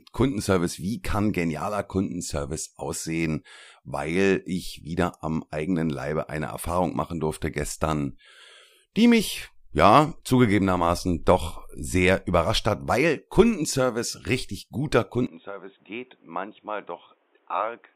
Kundenservice. Wie kann genialer Kundenservice aussehen? Weil ich wieder am eigenen Leibe eine Erfahrung machen durfte gestern, die mich ja, zugegebenermaßen doch sehr überrascht hat, weil Kundenservice, richtig guter Kundenservice, geht manchmal doch arg